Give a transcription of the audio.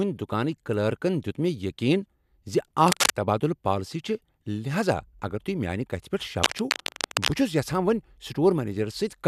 دکانٕکۍ کلرکن دیت مےٚ یقین ز اکھ تبادلہٕ پالیسی چھ لہذا اگر تۄہہ میانہِ کتھ پؠٹھ شک چھوٕ، بہٕ چھس یژھان وٕنی سٹور منیجرس سۭتۍ